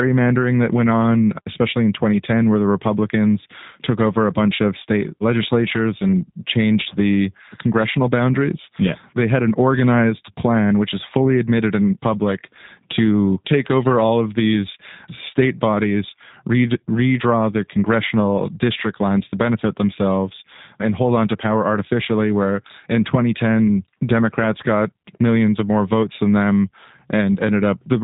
gerrymandering that went on, especially in 2010, where the Republicans took over a bunch of state legislatures and changed the congressional boundaries. Yeah. They had an organized plan, which is fully admitted in public, to take over all of these state bodies, re- redraw the congressional district lines to benefit themselves, and hold on to power artificially. Where in 2010, Democrats got millions of more votes than them and ended up the